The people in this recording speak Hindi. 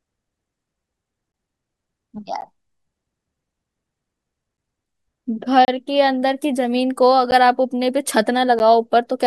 यार घर के अंदर की जमीन को अगर आप अपने पे छत ना लगाओ ऊपर तो क्या